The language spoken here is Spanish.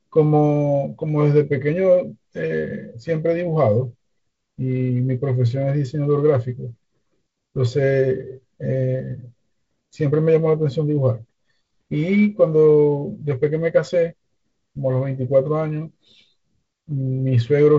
como, como desde pequeño eh, siempre he dibujado y mi profesión es diseñador gráfico, entonces eh, siempre me llamó la atención dibujar. Y cuando, después que me casé, como a los 24 años, mi suegro